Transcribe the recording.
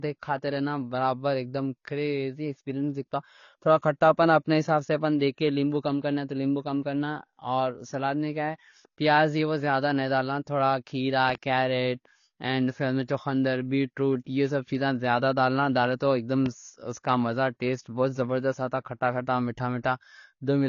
کھاتے رہنا، برابر، اکدم گریزی ایکسپیرینس۔ تھوڑا خٹاپن اپنے حساب سے، اپنے حساب سے، اپنے حساب سے، لیمبو کم کرنا، لیمبو کم کرنا۔ اور سلاد میں کیا ہے؟ پیاز یہ وہ زیادہ نہیں، تھوڑا کھیرہ، کیرٹ، اور اس کے اندر چقندر بیٹ روٹ، یہ سب چیزیں زیادہ ڈالنا۔ ڈالے تو اکدم اس کا مزہ، ٹیسٹ بہت زبردست آتا۔ کھٹا کھٹا، مٹھا مٹھا، دو